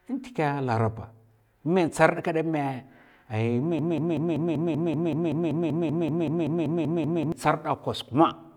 n'tkè laraba. n'mèn tsar kda bèmè ay in mèn tsarrd dak kosuk ma.